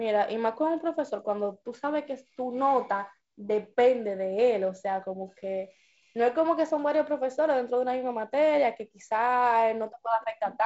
Mira, y más con un profesor, cuando tú sabes que tu nota depende de él, o sea, como que no es como que son varios profesores dentro de una misma materia, que quizás no te pueda afectar